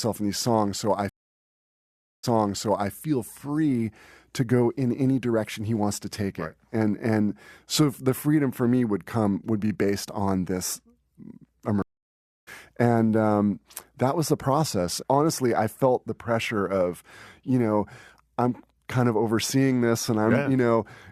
myself in these songs so I feel free to go in any direction he wants to take it. Right. And and so the freedom for me would come would be based on this immersion. And um, that was the process. Honestly, I felt the pressure of, you know, I'm kind of overseeing this and I'm, yeah. you know,